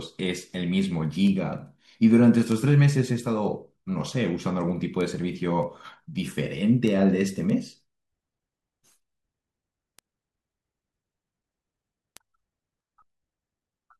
es el mismo giga. Y durante estos tres meses he estado, no sé, usando algún tipo de servicio diferente al de este mes.